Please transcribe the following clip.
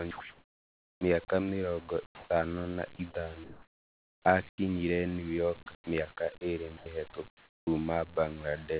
miaka mĩrongo ĩtano na ithano, akinyire New York mĩaka ĩrĩ mĩhetũku kuuma Bangladesh